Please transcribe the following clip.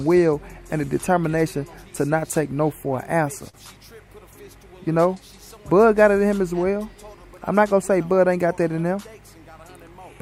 will and the determination to not take no for an answer. You know, Bud got it in him as well. I'm not gonna say Bud ain't got that in him,